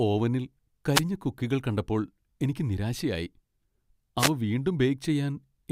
ഓവനിൽ കരിഞ്ഞ കുക്കികൾ കണ്ടപ്പോൾ എനിക്ക് നിരാശയായി . അവ വീണ്ടും ബേക്ക് ചെയ്യാൻ